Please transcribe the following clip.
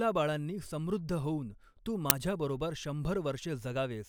मुलाबाळांनी समृद्ध होऊन तू माझ्याबरोबर शंभर वर्षे जगावेस!